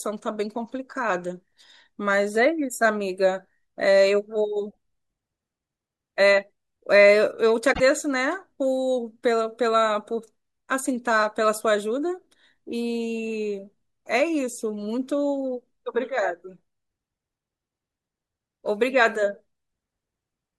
tá bem complicada. Mas é isso, amiga. É, eu vou, é, é, eu te agradeço, né? Por, pela, pela, por, assim, tá, pela sua ajuda. E é isso. Muito obrigada. Obrigada.